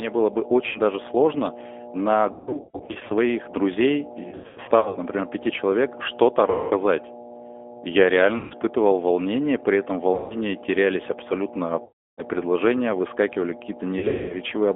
было бы очень даже сложно на группу из своих друзей, из состава, например, пяти человек, что-то рассказать. Я реально испытывал волнение, при этом волнение терялись абсолютно предложения, выскакивали какие-то нелепые речевые